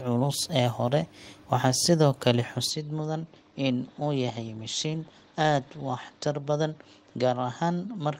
culus ee hore. Waxaa sidoo kale xusid mudan in uu yahay mishiin aad u waxtar badan, gaar ahaan